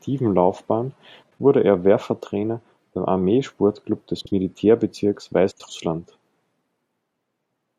aktiven Laufbahn wurde er Werfer-Trainer beim Armeesportklub des Militärbezirks Weißrussland.